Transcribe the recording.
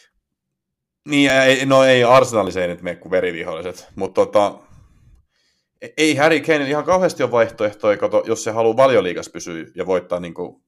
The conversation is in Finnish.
Niin, ei, no ei arsenaaliseen nyt mene kuin veriviholliset, mutta tota, e-, ei Harry Kane ihan kauheasti ole vaihtoehtoja, jos se haluaa valioliigassa pysyä ja voittaa niin kuin,